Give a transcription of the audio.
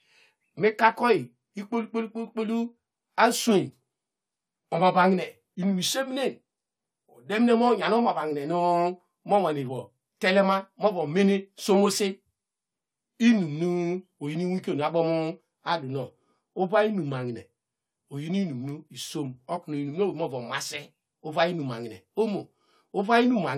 mikakoy ikpol ikpol ikpol, ikpol aswem omavahne iniro iseminero udemin nu muyanu omahine nu mova telema movo mene somose inun nu iyin inwikio nu abo mu aduwo uvay inum mahine oyin inum nu isom oknu inum owey ora mase uvay inimahine omo uvay inimahine